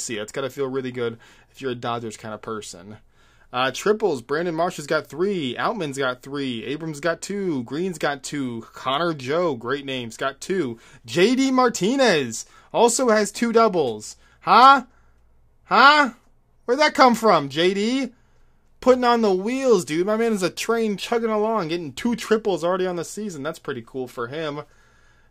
see. It's got to feel really good if you're a Dodgers kind of person. Uh, triples. Brandon Marsh has got three. Outman's got three. Abrams got two. Green's got two. Connor Joe, great names, got two. JD Martinez also has two doubles. Huh? Huh? Where'd that come from, JD? Putting on the wheels, dude. My man is a train chugging along, getting two triples already on the season. That's pretty cool for him.